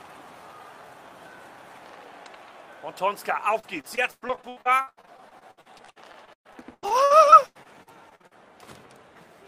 Montonska, auf geht's. Jetzt Block Buka. Ah!